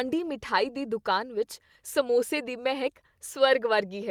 ਗੁਆਂਢੀ ਮਿਠਾਈ ਦੀ ਦੁਕਾਨ ਵਿੱਚ ਸਮੋਸੇ ਦੀ ਮਹਿਕ ਸਵਰ ਵਰਗੀ